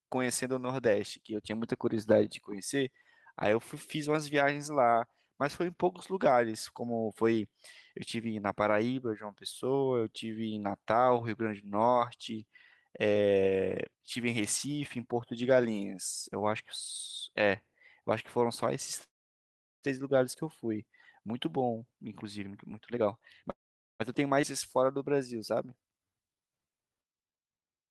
conhecendo o Nordeste, que eu tinha muita curiosidade de conhecer, aí eu fui- fiz umas viagens lá, mas foi em poucos lugares, como foi, eu tive na Paraíba, João Pessoa, eu tive em Natal, Rio Grande do Norte, é, tive em Recife, em Porto de Galinhas. Eu acho que s- é, eu acho que foram só esses três lugares que eu fui. Muito bom, inclusive, muito, muito legal. Mas eu tenho mais experiências fora do Brasil, sabe?